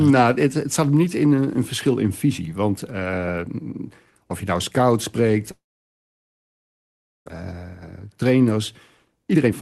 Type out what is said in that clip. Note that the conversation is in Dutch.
Nou, het, het zat niet in een, een, verschil in visie. Want of je nou scout spreekt trainers... Iedereen